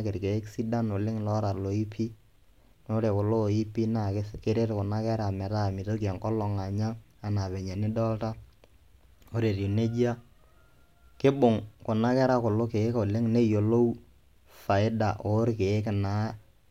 irkiek sidain oleng loota iloipi naa ore kulo ooipi nepik kuna kera metaa meitoki enkolong anya enaa venye nidolita ore etiu nejia keibung kuna kera kulo kiek oleng neyiolou faida naaa